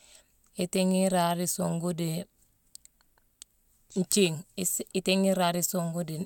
itééghi iraare dii songune dii nthiigh, isi-itééghi iraare dii songune dii